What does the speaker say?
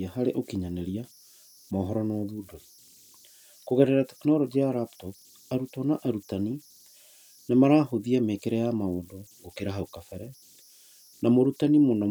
harĩ ũkinyanĩria, mohoro na ũthundũri. Kũgerera technology ya laptop , arutwo na arutani, nĩmarahũthia mĩĩkĩre ya maũndũ gũkĩra hau kabere na mũrutani